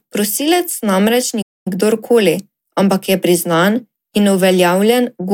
Prosilec namreč ni kdor koli, ampak je priznan in uveljavljen